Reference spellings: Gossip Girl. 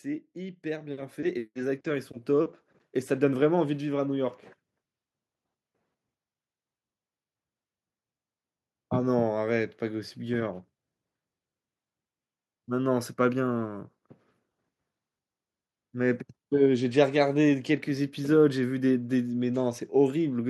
c'est hyper bien fait, et les acteurs, ils sont top, et ça te donne vraiment envie de vivre à New York. Ah non, arrête, pas Gossip Girl. Non, non, c'est pas bien. Mais parce que j'ai déjà regardé quelques épisodes, j'ai vu des, des- Mais non, c'est horrible,